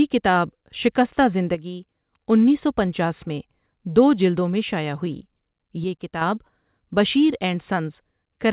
کتاب شکستہ زندگی انیس سو پنچاس میں دو جلدوں میں شائع ہوئی یہ کتاب بشیر اینڈ سنز